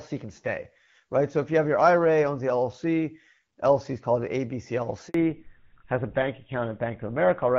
can stay, right? So if you have your IRA owns the LLC, LLC is called ABC LLC, has a bank account at Bank of America